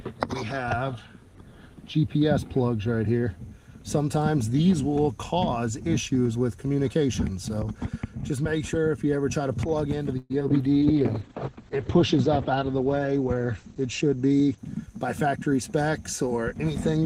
we have GPS plugs right here. Sometimes these will cause issues with communication. So just make sure if you ever try to plug into the OBD and it pushes up out of the way where it should be by factory specs or anything